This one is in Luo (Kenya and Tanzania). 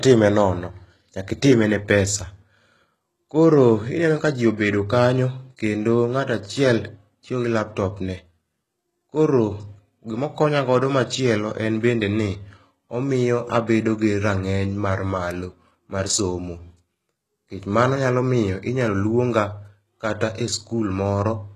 time nono, nyaka itime ne pesa. Koro ineno ka ji obedo kanyo, kendo ngáto achiel tiyo gi laptop ne. Koro gima okonya godo machielo en bende ni omiyo abedo gi rangény mar malo mar somo. Nikech mano nyalo miyo inyalo luonga kata e skul moro